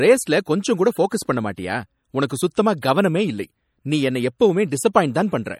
ரேஸ்ல கொஞ்சம் கூட ஃபோகஸ் பண்ண மாட்டியா? உனக்கு சுத்தமா கவனமே இல்லை. நீ என்னை எப்பவுமே டிசப்பாய்ண்ட்தான் பண்ற.